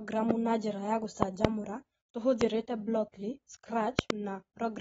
programu na njĩra ya gũcanjamũra tũhũthĩrĩte Blockly, Scratch na programu